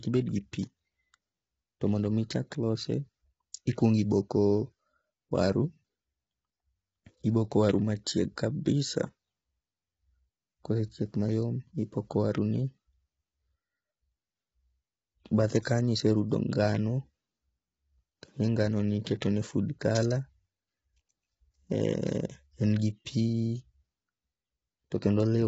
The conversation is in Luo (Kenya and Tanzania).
nyaki bed gi pi, to mondo mi ichak ilose ikuongo' oboko waru, oboko waru machiek kabisa kosechiek mayom tipoko waruni bathe kanyo iserudo ngano, ikawonganoni iketone food color ee en gi pi to kendo liu